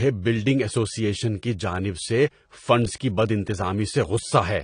Building association کی جانب سے فنڈز کی بدانتظامی سے غصہ ہے۔